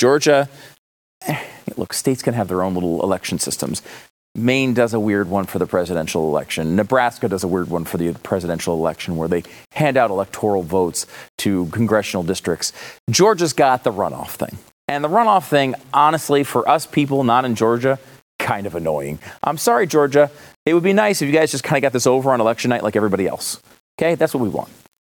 Georgia look, states can have their own little election systems. Maine does a weird one for the presidential election. Nebraska does a weird one for the presidential election where they hand out electoral votes to congressional districts. Georgia's got the runoff thing. And the runoff thing, honestly, for us people not in Georgia, kind of annoying. I'm sorry, Georgia. It would be nice if you guys just kind of got this over on election night like everybody else. Okay? That's what we want.